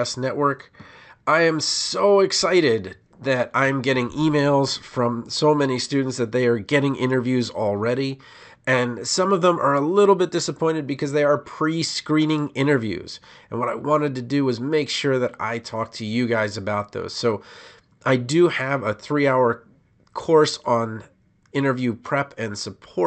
Network. I am so excited that I'm getting emails from so many students that they are getting interviews already. And some of them are a little bit disappointed because they are pre screening interviews. And what I wanted to do was make sure that I talk to you guys about those. So I do have a three hour course on interview prep and support